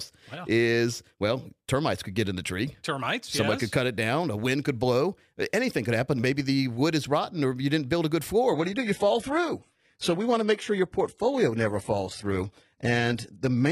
wow. is, well, termites could get in the tree. Termites. Somebody yes. could cut it down. A wind could blow. Anything could happen. Maybe the wood is rotten, or you didn't build a good floor. What do you do? You fall through. So we want to make sure your portfolio never falls through. And the main